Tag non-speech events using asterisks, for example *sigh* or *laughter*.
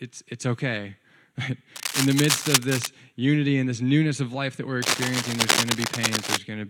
it's, it's okay *laughs* in the midst of this unity and this newness of life that we're experiencing, there's going to be pains, there's going to